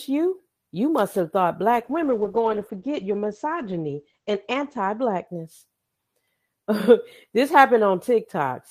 you? You must have thought black women were going to forget your misogyny and anti blackness. this happened on TikTok.